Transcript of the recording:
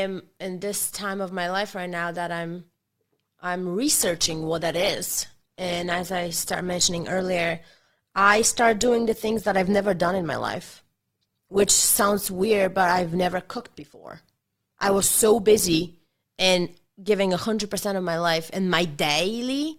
am in this time of my life right now that I'm I'm researching what that is. And as I start mentioning earlier, I start doing the things that I've never done in my life, which sounds weird, but I've never cooked before. I was so busy and giving 100% of my life and my daily